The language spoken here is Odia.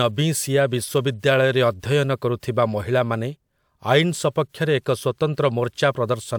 ନବୀଁ ଶିଆ ବିଶ୍ୱବିଦ୍ୟାଳୟରେ ଅଧ୍ୟୟନ କରୁଥିବା ମହିଳାମାନେ ଆଇନ ସପକ୍ଷରେ ଏକ ସ୍ୱତନ୍ତ୍ର ମୋର୍ଚ୍ଚା ପ୍ରଦର୍ଶନ